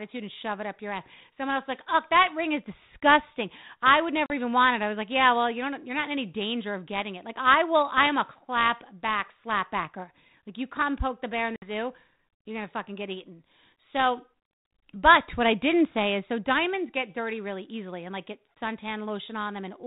attitude and shove it up your ass. Someone else like, oh, that ring is disgusting. I would never even want it. I was like, yeah, well, you don't, you're not in any danger of getting it. Like I will, I am a clap back slap backer. Like you come poke the bear in the zoo, you're gonna fucking get eaten. So but what I didn't say is so diamonds get dirty really easily and like get suntan lotion on them and